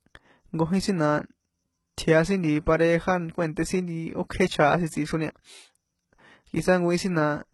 nkojín sin na tjea sin nti pareja kue̱nté sin ókje chjasin tsixroni a quizás nkojin sin na